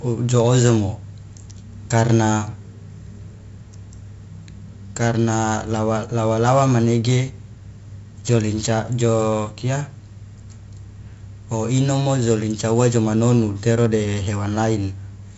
jo ojomo karna karna lawa lawa lawa manege jo linca jo kia o inomo jo linca uwa joma nonu tero de hewan lain